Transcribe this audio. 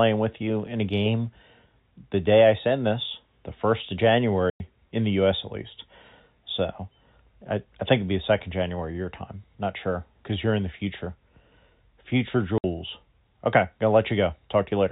playing with you in a game the day I send this, the 1st of January, in the US at least. So I, I think it'd be the 2nd January your time. Not sure, because you're in the future. Future Jules. Okay, gonna let you go. Talk to you later.